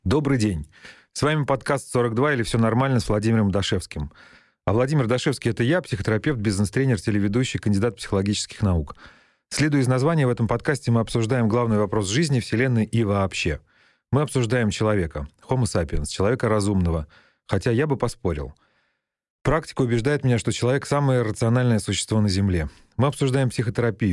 Добрый день. С вами подкаст «42» или «Все нормально» с Владимиром Дашевским. А Владимир Дашевский — это я, психотерапевт, бизнес-тренер, телеведущий, кандидат психологических наук. Следуя из названия, в этом подкасте мы обсуждаем главный вопрос жизни, Вселенной и вообще — мы обсуждаем человека, Homo sapiens, человека разумного, хотя я бы поспорил. Практика убеждает меня, что человек — самое рациональное существо на Земле. Мы обсуждаем психотерапию,